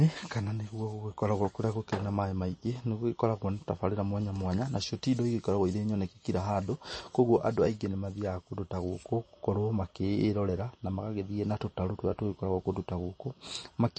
kana nĩ guo gũgĩkoragwo kũrĩa gũgĩkoragwo kwĩna maĩ maingĩ nĩ gũgĩkoragwo na tabarĩra mwanya mwanya, nacio nĩ cio ti indo igĩkoragwo cirĩ nyoneki kira handũ, kũguo andũ aingĩ nĩ mathiaga kũndũ ta gũkũ gũkorwo magĩkĩirorera na magagĩthiĩ na tũtarũ tũrĩa tũgĩkoragwo kũndũ ta gũkũ,